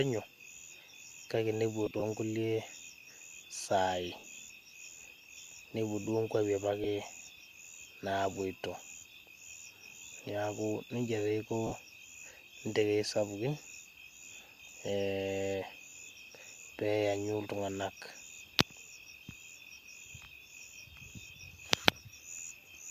penyo kake nepuo toonkulie saai , nepuo duo kwapi apake napoito. Niaku nejia taa eiko ntekei sapukin ee peanyu iltunganak .